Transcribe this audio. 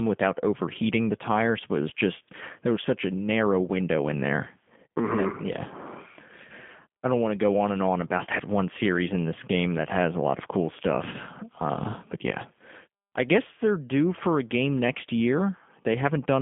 without overheating the tires was just there was such a narrow window in there. Mm-hmm. That, yeah. I don't want to go on and on about that one series in this game that has a lot of cool stuff. Uh, but yeah. I guess they're due for a game next year. They haven't done